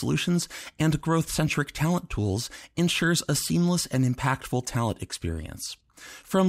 solutions and growth-centric talent tools ensures a seamless and impactful talent experience. From